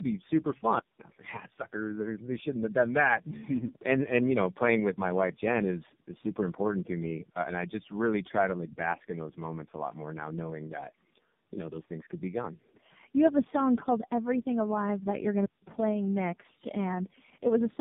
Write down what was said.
be super fun." I was like, "Ah, suckers! They shouldn't have done that." and and you know, playing with my wife Jen is is super important to me, uh, and I just really try to like bask in those moments a lot more now, knowing that you know those things could be gone. You have a song called Everything Alive that you're going to playing next. And it was a